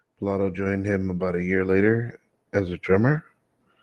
Piloto joined him about a year later as drummer,